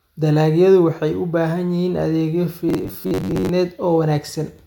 Dalagyadu waxay u baahan yihiin adeegyo fidineed oo wanaagsan.